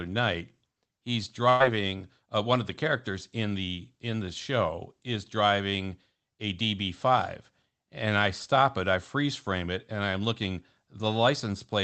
night, he's driving uh, one of the characters in the in the show is driving a DB5, and I stop it, I freeze frame it, and I'm looking. The license plate